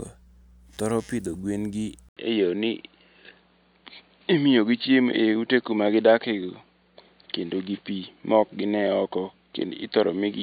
thoro pidho gwen e yo ni imiyogi chiemo eiute kuma gidakie no, kendo gi pi maok gine oko. Ithoro migi